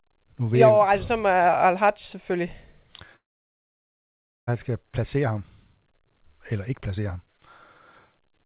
Nu ved jo, jeg... altså som er al selvfølgelig. han skal placere ham. Eller ikke placere ham.